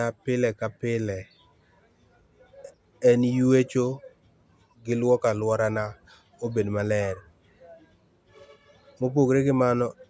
pile ka pile en yuecho gi luoko aluora na obed maler. Mopogore gi mano